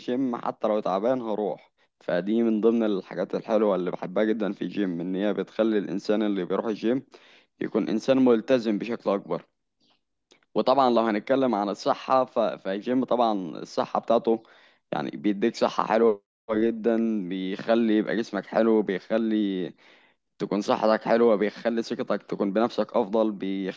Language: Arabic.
الجيم حتى لو تعبان هروح فدي من ضمن الحاجات الحلوة اللي بحبها جدا في الجيم ان هي بتخلي الانسان اللي بيروح الجيم يكون انسان ملتزم بشكل اكبر وطبعا لو هنتكلم عن الصحة ف- فالجيم طبعا الصحة بتاعته يعني بيديك صحة حلوة جدا بيخلي يبقى جسمك حلو بيخلي تكون صحتك حلوة بيخلي ثقتك تكون بنفسك أفضل بيخليك